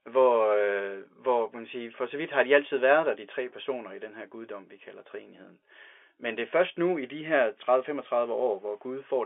hvor, øh, hvor man sige, for så vidt har de altid været der, de tre personer i den her guddom, vi kalder treenigheden. Men det er først nu i de her 30-35 år, hvor Gud får